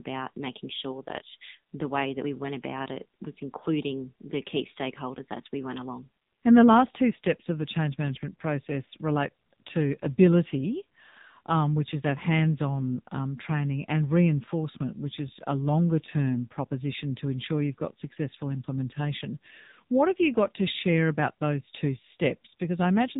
about making sure that the way that we went about it was including the key stakeholders as we went along. And the last two steps of the change management process relate to ability um, which is that hands on um, training and reinforcement, which is a longer term proposition to ensure you've got successful implementation. What have you got to share about those two steps? Because I imagine